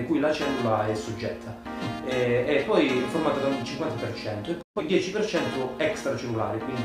eh, cui la cellula è soggetta e, eh, e poi è formata da un 50% e poi un 10% extracellulare, quindi